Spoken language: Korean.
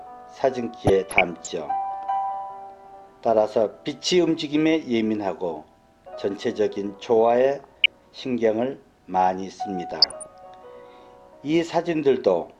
사진기에 담죠. 따라서 빛의 움직임에 예민하고 전체적인 조화에 신경을 많이 씁니다. 이 사진들도